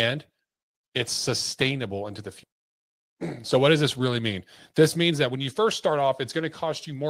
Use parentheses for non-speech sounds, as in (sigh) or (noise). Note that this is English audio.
and it's sustainable into the future. (clears throat) so what does this really mean this means that when you first start off it's going to cost you more